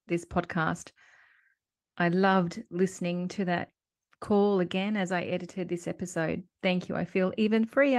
this podcast. I loved listening to that call again as I edited this episode. Thank you. I feel even freer